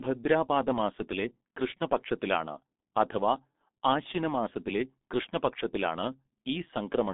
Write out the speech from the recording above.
ഭദ്രാപാദമാസത്തിലെ കൃഷ്ണപക്ഷത്തിലാണ് അഥവാ ആശ്വിനമാസത്തിലെ കൃഷ്ണപക്ഷത്തിലാണ്, ഈ സംക്രമണം